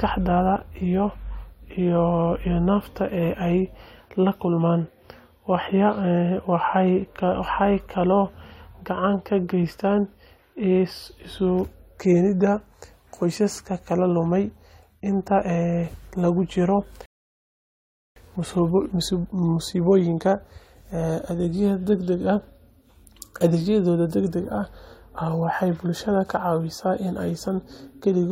maskaxdeyda iyo nafta ee lakulman, waxee kalo kacan ka gestan ee isku kenida qosaska laka dumay inta lagu jiro musiboyinka ee adhegyaada dag daga eh waxee bulshaada ka cawisa in ee san kaligod